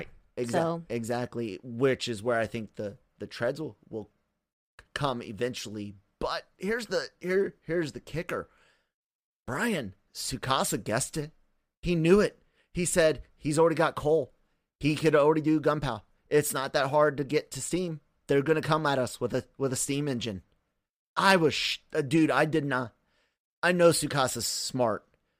Exa- so. Exactly, which is where I think the the treads will, will come eventually. But here's the here here's the kicker. Brian Tsukasa guessed it. He knew it. He said he's already got coal. He could already do gunpowder. It's not that hard to get to steam. They're gonna come at us with a with a steam engine. I was, sh- uh, dude, I did not. I know Tsukasa's smart.